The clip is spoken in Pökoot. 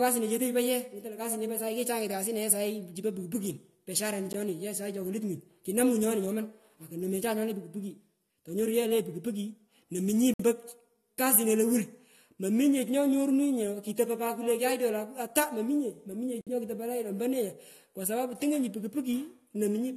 kasirechete po ye ngutonyi lo kazin chupo sahii ye kichangit kasina saii ye po pukin pukin biashara choni ye puchu po puki pukin sahi chokilut nguny kilut ngwun choni nyoman akunomecha chole puki pukin tonyorunyi ye le puki puki nomunyi mpo kasire lowur mominye chii nyonyorunany ooh kitopo pat kale kuidol ooh mominye nyok idol ompone kwa sapapu tungonyi puki nomunyi